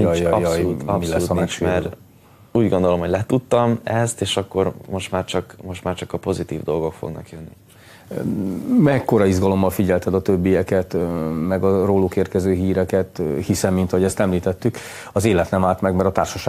jaj, jaj, abszolút, jaj, mi lesz, ha nincs, mert úgy gondolom, hogy letudtam ezt, és akkor most már, csak, most már csak a pozitív dolgok fognak jönni. Mekkora izgalommal figyelted a többieket, meg a róluk érkező híreket, hiszen, mint ahogy ezt említettük, az élet nem állt meg, mert a társaság